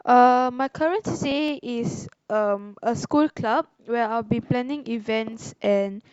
uh my current c_c_a is um a school club where I will be planning events and